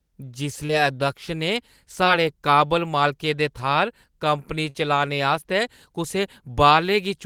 जिसलै अध्यक्ष ने साढ़े काबल मालकै दे थाह्‌र कंपनी चलाने आस्तै कुसै बाह्‌रले गी